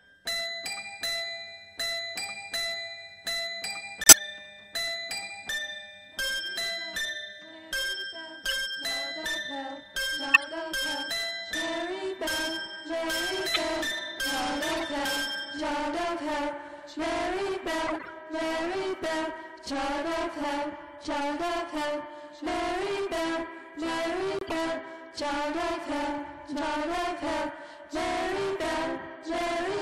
child of help, child of help, Mary Bell, Mary Bell, child of help, child of help, Mary Bell, Mary